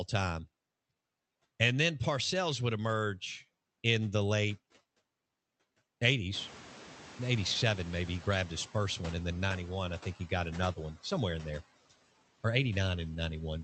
time. And then Parcells would emerge in the late 80s. 87, maybe he grabbed his first one. And then 91, I think he got another one somewhere in there, or 89 and 91.